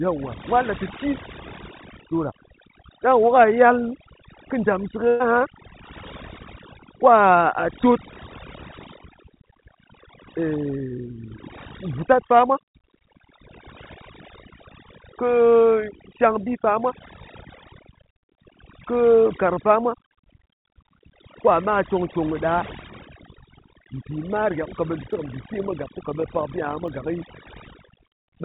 Yawà, mwa le cɨcin ɗo ɗa. Ɗang kò ka yal kɨ ndàmshɨk gha aha kwa à cot, vùtat fa mwa, kɨɨɨ nshang bi fa mwa, kɨ nkarng fa mwa, kwa ma tong-tòng kɨ ɗa, mpì mar gàk, ko ka ɓe mpì se kɨ mbise mwa gak, ko ka ɓe mpì bi aha mwa gakɨ, ɓe